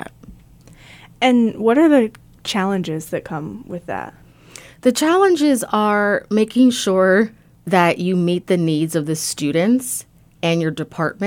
that and what are the challenges that come with that the challenges are making sure that you meet the needs of the students and your department